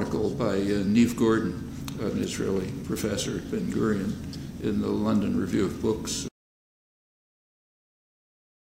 article by uh, Neve Gordon, an Israeli professor at Ben Gurion, in the London Review of Books,